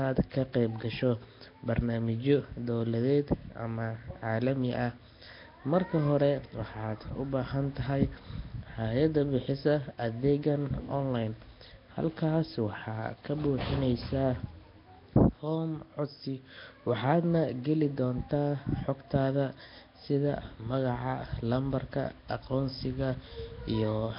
inaad ka qayb gasho barnaamijyo dowladeed ama caalami ah. Marka hore, waxaad u baahantahay in aad gasho bogga rasmiga ah ee booliska ama hay’adda bixisa adeeggan online. Halkaas waxaad ka buuxinaysaa foom codsi, waxaadna geli doontaa xogtaada sida magaca, lambarka aqoonsiga, iyo